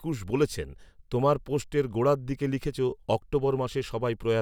একুশ বলেছেন, তোমার পোস্টের গোড়ার দিকে লিখেছ অক্টোবর মাসে সবাই প্রয়াত